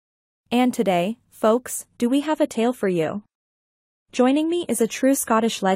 And today, folks, do we have a tale for you? Joining me is a true Scottish